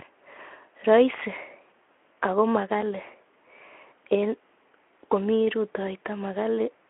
roisi Ako Magali en komi rutoito Magali